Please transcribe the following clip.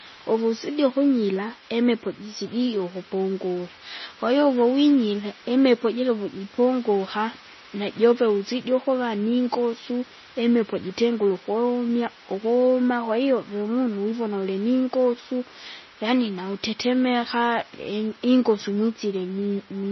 uvuzidi ukunyira ukunyira, imepo jise jige ukupungula. Kwahiyo wowinyire imepo jira uvujipungura, najove uvuzidi ukuvani ningusu, imepo jitengure ukulumwea, ukuuma kwahiyo vyumunu uwivona uliningosu. Yaani nautetemeka, i- ingosu munsile mu-